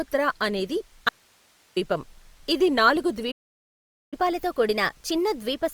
అనేది ద్వీపం, ఇది నాలుగు ద్వీపాలతో కూడిన చిన్న ద్వీప